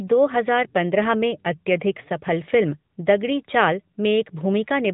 दो हजार पंद्रह में अत्यधिक सफल फिल्म 'दगड़ी चाल' में एक भूमिका